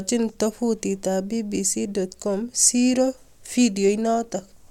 tofutiit ap BBC.com siiroo vidio inotok